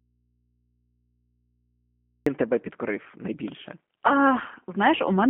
Тому він тебе підкорив найбільше? А, Знаєш, у мене